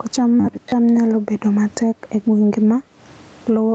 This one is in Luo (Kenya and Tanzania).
cham mar cham nyalo bedo matek e gwenge ma lowo